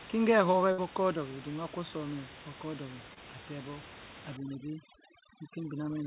kindeh hohe bi okeh doeh oddik mah kor soh meh okordoeh athurbg abenebi inki binagho